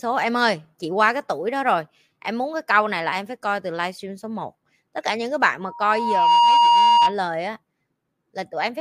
số em ơi chị qua cái tuổi đó rồi em muốn cái câu này là em phải coi từ livestream số 1 tất cả những cái bạn mà coi giờ mình thấy chị Nhi không trả lời á là tụi em phải